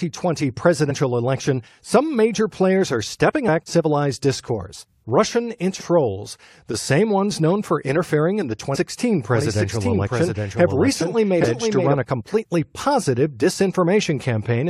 2020 presidential election, some major players are stepping back civilized discourse. Russian internet trolls, the same ones known for interfering in the 2016 presidential election, have recently made pledge to run a completely positive disinformation campaign